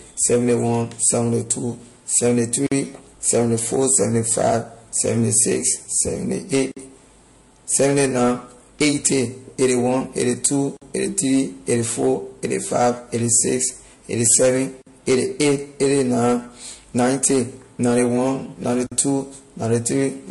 seventy-one, seventy-two, seventy-three, seventy-four, seventy-five, seventy-six, seventy-seven, seventy-eight, seventy-nine, eighty, eighty-one, eighty-two, eighty-three eighty-four eighty-five eighty-six eighty-seven eighty-eight eighty-nine, ninety, ninety-one, ninety-two, ninety-three,